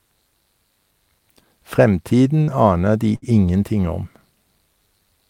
Fremtiden aner de ingenting om.